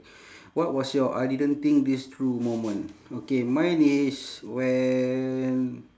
what was your I didn't think this through moment okay mine is when